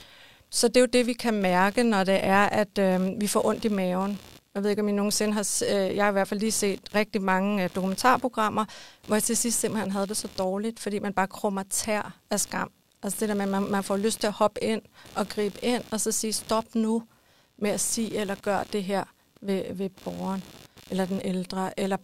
Så det er jo det, vi kan mærke, når det er, at øh, vi får ondt i maven. Jeg ved ikke, om I nogensinde har... Øh, jeg har i hvert fald lige set rigtig mange øh, dokumentarprogrammer, hvor jeg til sidst simpelthen havde det så dårligt, fordi man bare krummer tær af skam. Altså det der med, at man, man får lyst til at hoppe ind og gribe ind, og så sige, stop nu, med at sige eller gøre det her ved, ved borgeren, eller den ældre, eller